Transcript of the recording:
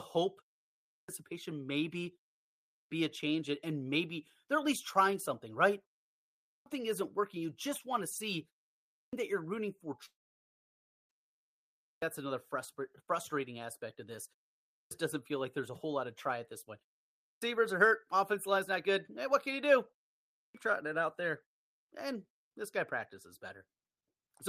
hope, anticipation, maybe be a change and maybe they're at least trying something, right? something isn't working, you just want to see that you're rooting for that's another frustra- frustrating aspect of this just doesn't feel like there's a whole lot of try at this point. receivers are hurt. Offensive line's not good. Hey, what can you do? keep trotting it out there. And this guy practices better. So